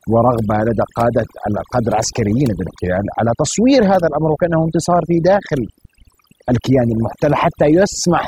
ورغبة لدى قادة القادة العسكريين لدى الاحتلال على تصوير هذا الأمر وكأنه انتصار في داخل الكيان المحتل حتى يسمح